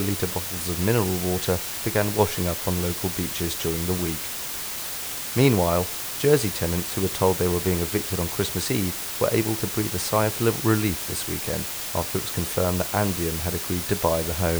millilitre bottles of mineral water began washing up on local beaches during the week. Meanwhile, Jersey tenants who were told they were being evicted on Christmas Eve were able to breathe a sigh of relief this weekend after it was confirmed that Andium had agreed to buy the homes.